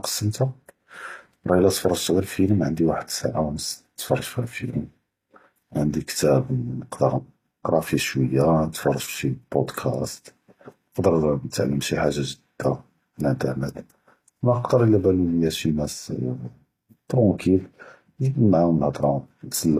קסמתה ואללה לא תפרג’ת האד פילם ענדי וחד שעה ונס תפרג’ פיהא פילם ענדי כיטאב נקדר נקרא פיהו שוייה, נתפרג’ פ שי פודקאסט נקדר נתעלם שי חאגה חדיה מן אלאינטרנט מא קטלרב מן שי אנאס טרונקיל נג’יב מעהם להדרה נתסל